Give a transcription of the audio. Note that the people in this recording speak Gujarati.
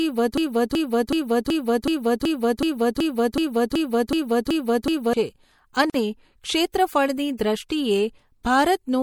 છે અને ક્ષેત્રફળની દૃષ્ટિએ ભારતનું